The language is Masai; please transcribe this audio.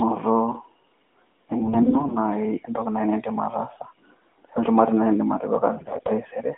nooto eng'eno, nai entoki naji nidim atasa. Ore naji ene idim atipika entaisere